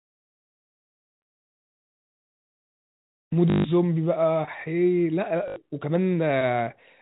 مود الزومبي بقى حي لا لا لا. وكمان آه،